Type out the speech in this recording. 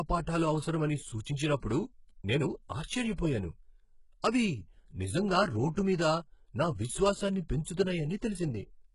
పాఠాలు అవసరమని సూచించినప్పుడు నేను ఆశ్చర్యపోయాను. అవి నిజంగా రోడ్డు మీద నా విశ్వాసాన్ని పెంచుతున్నాయని తెలిసింది.